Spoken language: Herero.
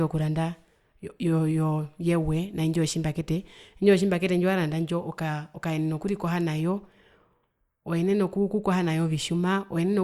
vyokuranda yoyo yo yewe naindji yotjimbakete, indji yotjimbakete ndjiwaranda ndo okaenena okurikoha nayo, ooenene okukoha nayo vitjuma owenene